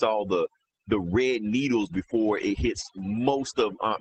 all the the red needles before it hits most of Aunt